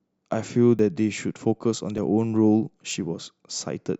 I feel that they should focus on their own role she was cited